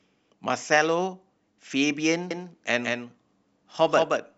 Marcello Fabian and Hubbard